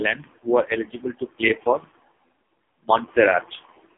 England who are eligible to play for Montserrat.